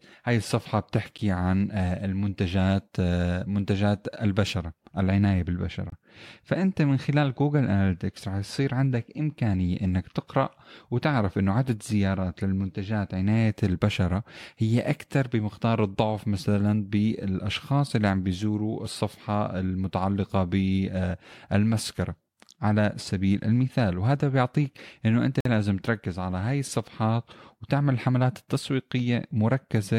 هاي الصفحه بتحكي عن المنتجات منتجات البشره العناية بالبشرة فأنت من خلال جوجل أنالتكس رح يصير عندك إمكانية أنك تقرأ وتعرف أنه عدد زيارات للمنتجات عناية البشرة هي أكثر بمقدار الضعف مثلا بالأشخاص اللي عم بيزوروا الصفحة المتعلقة بالمسكرة على سبيل المثال وهذا بيعطيك انه انت لازم تركز على هاي الصفحات وتعمل الحملات التسويقيه مركزه